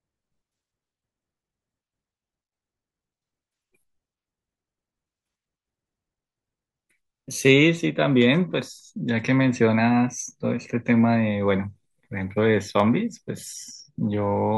Sí, sí, también, pues ya que mencionas todo este tema de, bueno, por ejemplo, de zombies, pues yo